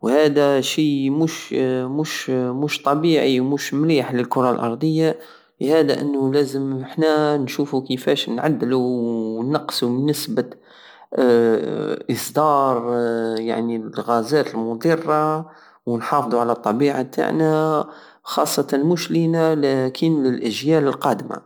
وهدا شيء مش مش- مش طبيعي ومش مليح على الكرة الارضية لهادا لازم حنا نشوفو كيفاش نعدلو ونقسو نسبة اصدار الغازات المضرة ونحافضو على الطبيعة تاعنا خاصتا مش لينا لطن للاجيال القادمة